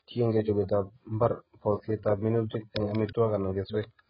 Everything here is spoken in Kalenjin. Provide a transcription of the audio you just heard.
tiengei chobeetap nbar bousyetap minutik eng' amiwogik anan kesweek